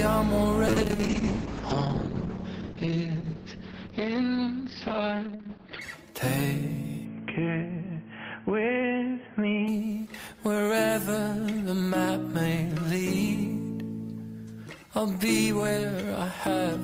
I take it with me wherever the map may lead. I'll be where I have